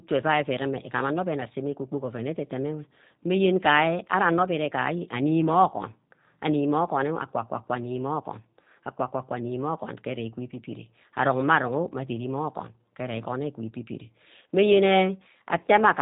utu euai ifu reme igamah onor abbe aseme oven kpor-kpor oven ide-dem enwe, niyene ari gaje mbi ire gaje ini-mimeh ke orgon, animeh ogon nye aka-ku aka amimeh orgon animeh ogon nye aka-ku aka amieh orgon, animeh orgon je igbiri-bire arong mmeh arong o, animeh orgon ke ugun wor ifi bi-bi-re mmeh yene ateme